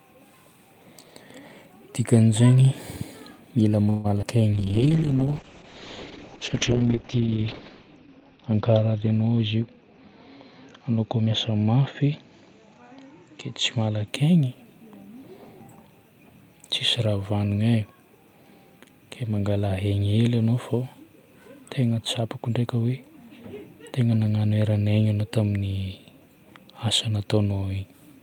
Dikan'izagny mila malaka aigny hely anao satria mety hankarary anao izy io. Anao koa miasa mafy ka tsy malaky aigny, tsisy raha vagnona e. Ke mangalà aigny hely anao fô tegna tsapako ndraika hoe tegna nagnano eran'aigny anao tamin'ny asa nataonao igny.